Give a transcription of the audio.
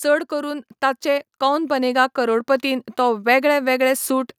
चड करून ताचे कौन बनेगा करोडपतीन तो वेगळे वेगळे सूट,